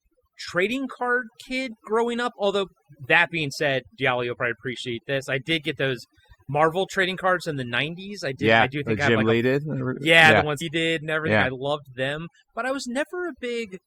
trading card kid growing up. Although that being said, Diallo, you'll probably appreciate this. I did get those Marvel trading cards in the '90s. I did. Yeah, I do think I Jim like a, did. Yeah, yeah, the ones he did and everything. Yeah. I loved them, but I was never a big